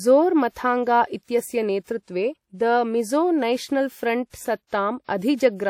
ज़ोरमथाङ्गा इत्यस्य नेतृत्वे the Mizo National Front सत्तामधिजग्राह।